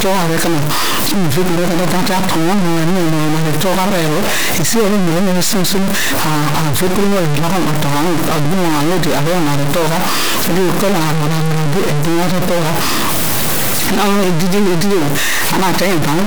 uvekulom ekona ana ta tueni atughumion oony onuma mi tuughe obhereer obho, kedio esibha uvekulom ooy ologhom moony odi meesi utuugha, urula urula benaan obho obho na ididi bho ara uteeny obam